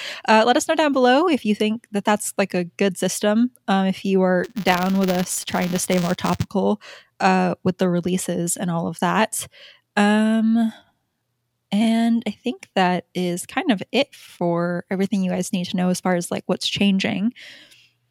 uh, let us know down below if you think that that's like a good system um, if you are down with us trying to stay more topical uh, with the releases and all of that um, and i think that is kind of it for everything you guys need to know as far as like what's changing